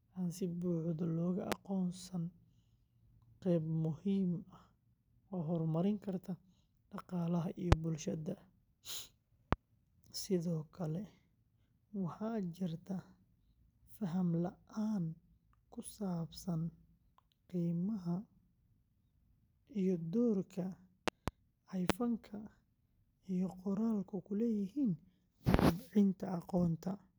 aan si buuxda loogu aqoonsan qeyb muhiim ah oo horumarin karta dhaqaalaha iyo bulshada; sidoo kale, waxaa jirta faham la’aan ku saabsan qiimaha iyo doorka ay fanka iyo qoraalku ku leeyihiin kobcinta aqoonta,